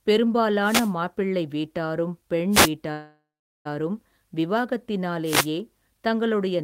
பெரும்பாலான மாப்பிள்ளை வீட்டாரும், பெண் வீட்டாரும், விவாகத்தினாலேயே, தங்களு